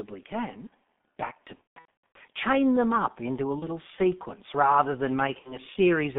can, back to back chain them up into a little sequence rather than making a series